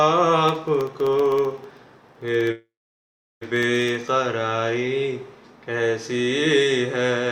آپ کو پھر بے قرائی کیسی ہے